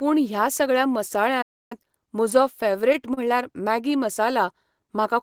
पूण ह्या सगळ्या मसाळ्यांत म्हजो फॅवरेट म्हणल्यार मॅगी मसाला म्हाका खूब